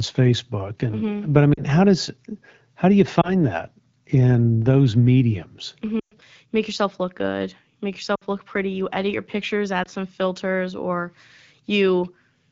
Facebook, and mm-hmm. but I mean, how does how do you find that in those mediums? Mm-hmm. Make yourself look good. Make yourself look pretty. You edit your pictures, add some filters, or you